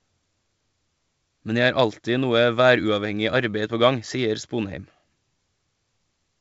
Men jeg har alltid noe væruavhengig arbeid på gang, sier Sponheim.